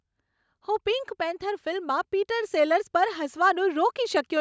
હું pink panther ફિલ્મમાં Peter Sellers પર હસવાનું રોકી શક્યો